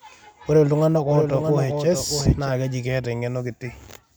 ore iltung'anak oota OHS Naakeji keeta eng'eno kiti.